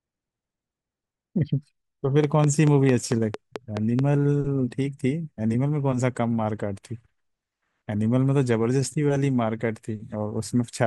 तो फिर कौन सी मूवी अच्छी लगी एनिमल ठीक थी एनिमल में कौन सा कम मारकाट थी एनिमल में तो जबरदस्ती वाली मारकाट थी और उसमें छावा